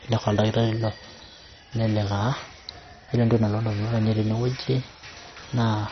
oldakitari ilo. Nelelelk taa kegira ilo dakitari teneweji